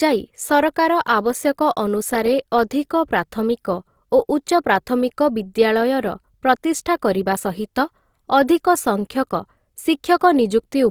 ସରକାର ଆବଶ୍ୟକ ଅନୁସାରେ ଅଧିକ ପ୍ରାଥମିକ ଓ ଉଚ୍ଚ ପ୍ରାଥମିକ ବିଦ୍ୟାଳୟର ପ୍ରତିଷ୍ଠା କରିବା ସହିତ ଅଧିକ ସଂଖ୍ୟକ ଶିକ୍ଷକ ନିଯୁକ୍ତି